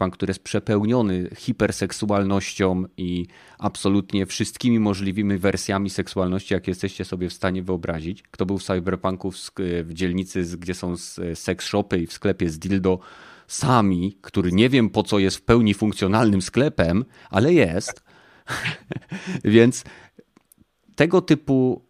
który jest przepełniony hiperseksualnością i absolutnie wszystkimi możliwymi wersjami seksualności, jakie jesteście sobie w stanie wyobrazić. Kto był w cyberpunku w, w dzielnicy, gdzie są seks shopy i w sklepie z dildo, sami, który nie wiem po co jest w pełni funkcjonalnym sklepem, ale jest. Więc tego typu